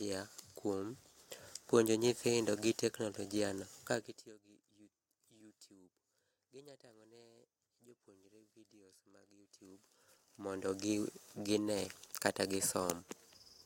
kuom puonjo nyithindo gi teknolojia no ka gitiyo gi youtube. Ginya tang'o ne jopuonjre videos mag youtube mondo gine kata gisom.